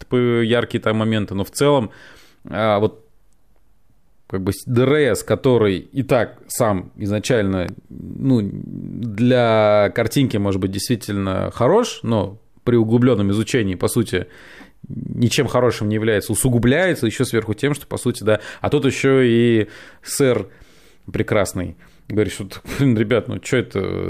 яркие там моменты, но в целом, а, вот как бы ДРС, который и так сам изначально, ну, для картинки, может быть, действительно хорош, но при углубленном изучении, по сути, ничем хорошим не является, усугубляется еще сверху тем, что, по сути, да, а тут еще и сэр прекрасный говоришь, что, блин, ребят, ну что это